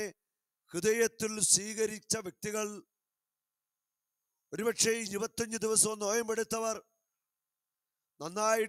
ഹൃദയത്തിൽ സ്വീകരിച്ച വ്യക്തികൾ ഒരുപക്ഷെ ഇരുപത്തഞ്ച് ദിവസവും നോയമ്പെടുത്തവർ നന്നായിട്ട്